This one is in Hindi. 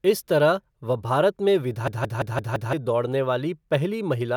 इस तरह वह भारत में विधायी दौड़ने वाली पहली महिला